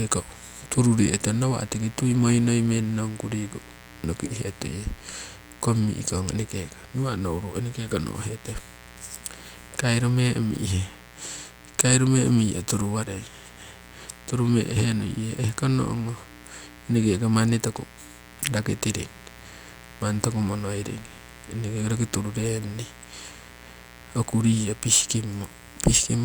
ko turureh hee tuiyong nawa' tiki tui moi noi meng nongku riku noki'he tuiyong, kong mi'kong eneke ko nawa' nouru eneke ko no'hetong kairumee mi'ihe. Kairumee mingyo turuwarei turumeehe nuiye ehkong ongoh eneke ko manni toku rakitiring manni toku monoiring, eneke ko roki tururenni okuriyo pihkingmo. Pihkingmo